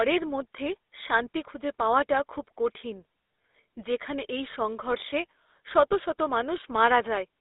ঝড়ের মধ্যে শান্তি খুঁজে পাওয়াটা খুব কঠিন, যেখানে এই সংঘর্ষে শত শত মানুষ মারা যায়।